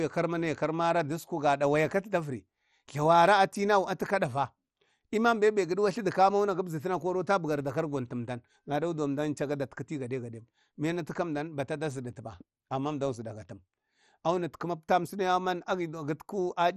ya karma yakarma na ya karmara dusku gadak wak ka davare jluwara a tinau atu ka dava yiman bembe gudwatlu dak kamo na gubzituna atak baru da kargontu emdan gadau duwan emdam caga datkitiu gade gade bena atu kam emdan bata dazanitba amma emdau esgagatum awunitku mabtan ensuno